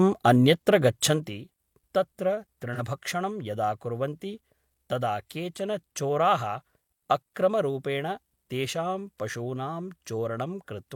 अन्यत्र गच्छन्ति तत्र तृणभक्षणं यदा कुर्वन्ति तदा केचन चोराः अक्रमरूपेण तेषां पशूनां चोरणं कृत्वा